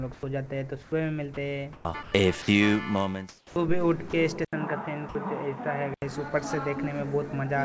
लोग सो जाते हैं तो सुबह में मिलते हैं सुबह उठ के स्टेशन का सीन कुछ ऐसा है गए ऊपर से देखने में बहुत मज़ा आ